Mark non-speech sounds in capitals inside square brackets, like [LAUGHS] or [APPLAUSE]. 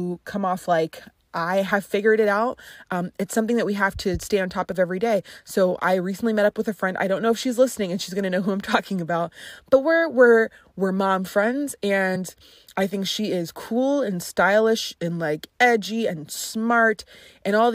come off like I have figured it out. Um, it's something that we have to stay on top of every day. So I recently met up with a friend. I don't know if she's listening and she's gonna know who I'm [LAUGHS] talking about, but we're we're we're mom friends, and I think she is cool and stylish and like edgy and smart and all